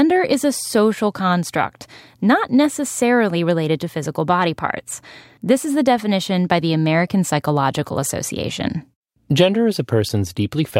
gender is a social construct, not necessarily related to physical body parts. This is the definition by the American Psychological Association. Gender is a person's deeply